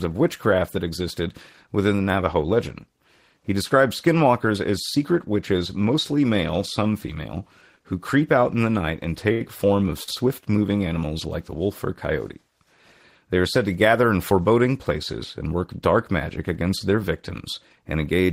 of witchcraft that existed within the Navajo legend. He describes skinwalkers as secret witches, mostly male, some female, who creep out in the night and take form of swift moving animals like the wolf or coyote. They are said to gather in foreboding places and work dark magic against their victims and engage